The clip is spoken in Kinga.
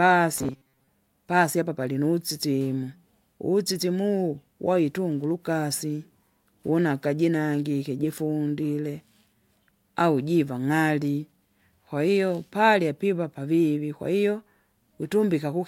paasi, paasi apa palinu sisima. Uwusisima uwu waitungu rukasi, wunaka jinangike jifundile au jiva ng'ali, kwahiyo palya piva pavivi kwahiyo, witumbika